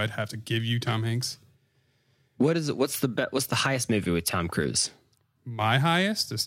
I'd have to give you Tom Hanks. What is it? What's the be- what's the highest movie with Tom Cruise? My highest is